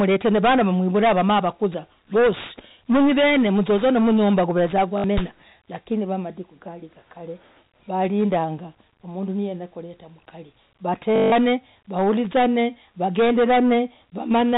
dahv vana mwamwivura, wakuza vosii, chigirah, walinda mduu neeyenya kuleta mkarii. wahuzan wavanee. wamayan